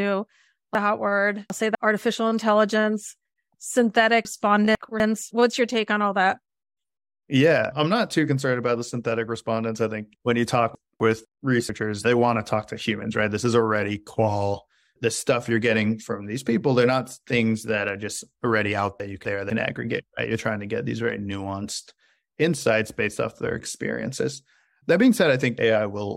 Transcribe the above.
to, I'll say the hot word, artificial intelligence, synthetic respondents? What's your take on all that? Yeah, I'm not too concerned about the synthetic respondents. I think when you talk with researchers, they want to talk to humans, right? This is already qual the stuff you're getting from these people, they're not things that are just already out there that you can aggregate, right? You're trying to get these very nuanced insights based off their experiences. That being said, I think AI will